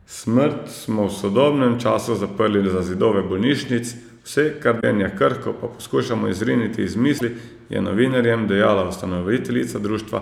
Smrt smo v sodobnem času zaprli za zidove bolnišnic, vse, kar življenje krhko, pa skušamo izriniti iz misli, je novinarjem dejala ustanoviteljica društva